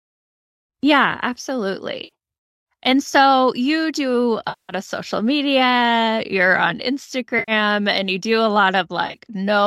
Yeah, absolutely. And so you do of social media, you're on Instagram, and you do a lot of like no